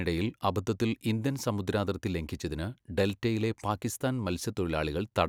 അബദ്ധത്തിൽ ഇന്ത്യൻ സമുദ്രാതിർത്തി ലംഘിച്ചതിന് ഡെൽറ്റയിലെ പാക്കിസ്ഥാൻ മത്സ്യത്തൊഴിലാളികൾ